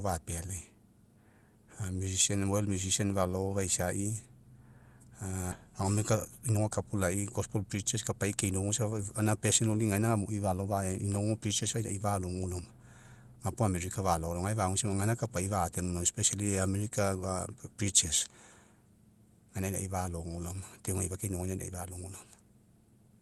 fa pealai falao faisai inogo kapulai kapaisa ke inogo, gaina gaina amui falao, inogo ainao falogo laoma, gapo america falao laoma. Gae magu sama gaina kapai fa america gaina ainai falogo, deo age ifa ke inogonia anai falogo laoma.